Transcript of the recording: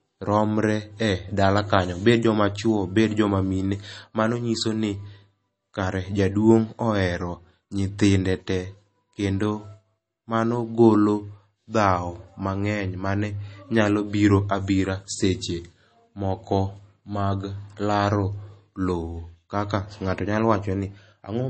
romre e dala kanyo bed joma chuo bed joma mine. Mano nyiso ni kare jaduong' ohero nyithinde te kendo mano golo dhaw mang'eny mane nyalo biro abira seche moko mag laro low kaka ng'ato nyalo wacho ni ang'o